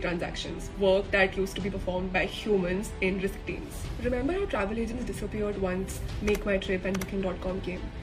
transactions, work that used to be performed by humans in risk teams. Remember how travel agents disappeared once Make My Trip and Booking.com came?